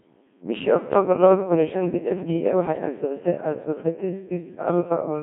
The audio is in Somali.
Bishii Oktoobar 2015 FDA waxay ansixisay asfotase alfa, oo